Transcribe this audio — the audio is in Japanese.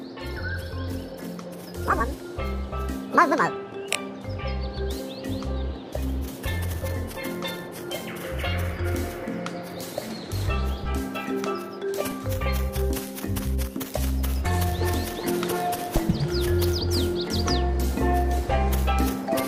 怎么了？